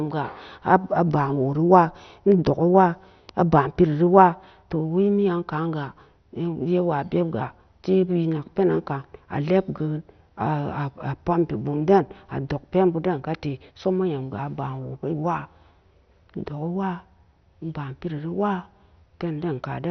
ga a ba'an woo ree wa'a e doke wa'a a ban peree e wa'a toh wee mian ka ga wee a waa beeb ga sai wee nak penan ka a lep ga'an a pampee boom den a doog penboo den a doog pen boo den ne ka tee so mo'yam ga a baa woo ree wa'a e ban peri re wa'a pen den ka den